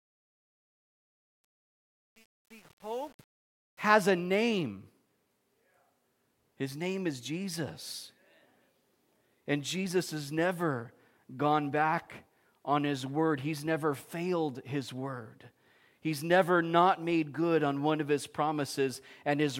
a living hope. See, see hope has a name. His name is Jesus. And Jesus has never gone back on his word, he's never failed his word. He's never not made good on one of his promises, and his